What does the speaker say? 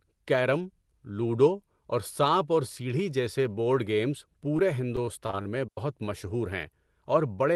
carrom, ludo اور سانپ اور سیڑھی جیسے بورڈ گیمز پورے ہندوستان میں بہت مشہور ہیں اور بڑے